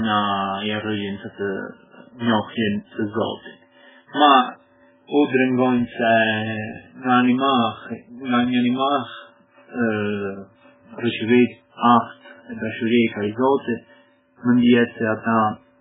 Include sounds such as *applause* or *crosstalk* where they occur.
nga jarrëjën të njohjën të zotin, ma u drëngonj se nga animalli, një animall *hesitation* riçivir ahtë e dashuria ka i zoti, mënd jet se ata